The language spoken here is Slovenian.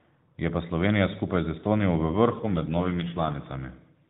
Je pa Slovenija skupaj z Estonijo v vrhu med novimi članicami.